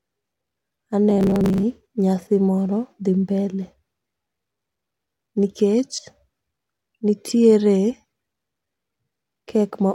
aneno ni nyasi moro dhi mbele nikech nitiere kek ma